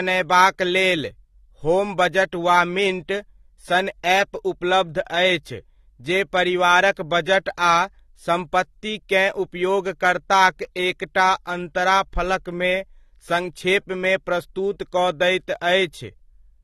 बनयबाक लेल, होमबजट वा मिण्ट, सन ऐप उपलब्ध अछि जे परिवारक बजट आ सम्पतिकेँ उपयोगकर्ताक एक टा अन्तराफलकमे सङ्क्षेपमे प्रस्तुत कऽ दैत अछि।